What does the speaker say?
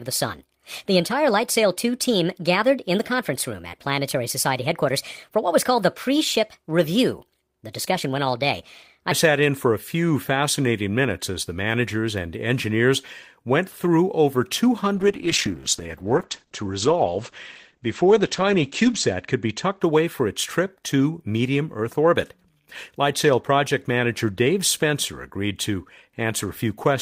the sun. The entire Lightsail 2 team gathered in the conference room at Planetary Society headquarters for what was called the pre ship review. The discussion went all day. I sat in for a few fascinating minutes as the managers and engineers went through over 200 issues they had worked to resolve before the tiny CubeSat could be tucked away for its trip to medium Earth orbit. Lightsail project manager Dave Spencer agreed to answer a few